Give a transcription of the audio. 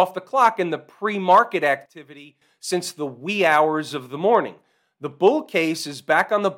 off the clock in the pre market activity since the wee hours of the morning. The bull case is back on the